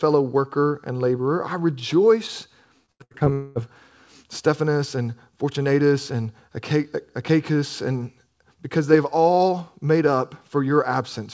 worker and laborer. I rejoice at the coming of Stephanus and Fortunatus and Achaicus, and because they've all made up for your absence,